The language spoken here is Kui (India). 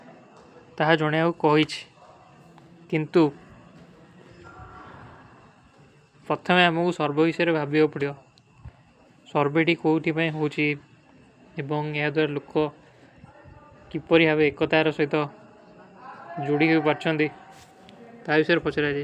ତହାଁ ଜୋନେ ଆପକା କୋଈ ହୈ। କିନ୍ଟୂ, ପତ୍ଥମେ ଆପକା ସ୍ଵାର୍ବେ ଵିଶର ଭାବନ ଥୂ, ସ୍ଵାର୍ବେ ତୀ କୋଈ ଥୀ ଭାଈ ହୋଚୀ। ଏବାଁ ଯହାଂ ତର ଲୁଖୋ କିପୋରୀ ହାବେ ଏକ ତର ସୋଈତା ଜୁଡୀ କୀ ପାରିଯ। ତହାଂ ଵିଶର ଭଚରାଜୀ